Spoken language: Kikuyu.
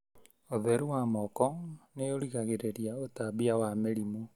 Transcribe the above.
ũtheru wa moko nĩ ũgiragĩrĩria ũtambia wa mĩrimũ.